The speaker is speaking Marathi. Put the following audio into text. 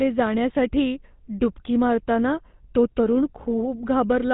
जाण्यासाठी डुबकी मारताना तो तरुण खूप घाबरला